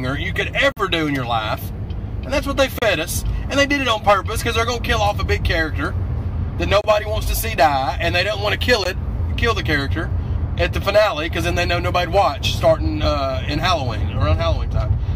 you could ever do in your life. And that's what they fed us. And they did it on purpose because they're going to kill off a big character that nobody wants to see die. And they don't want to kill it, kill the character at the finale because then they know nobody'd watch starting uh, in Halloween, around Halloween time.